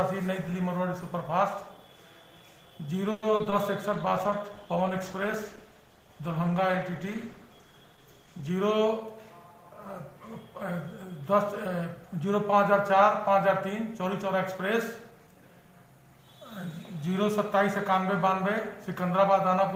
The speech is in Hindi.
बिरासी नई दिल्ली मरवाड़ी सुपरफास्ट जीरो दस इकसठ बासठ Pawan express Darbhanga L T T zero दस जीरो पाँच हज़ार चार पाँच हज़ार तीन चौरी चौरा एक्सप्रेस जीरो सत्ताईस इक्यानवे बानवे सिकंदराबाद दानापुर